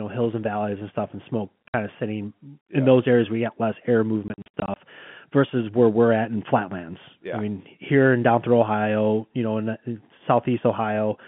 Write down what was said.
know, hills and valleys and stuff and smoke kind of sitting in those areas where you got less air movement and stuff versus where we're at in flatlands. Yeah. I mean, here in down through Ohio, you know, in, in southeast Ohio,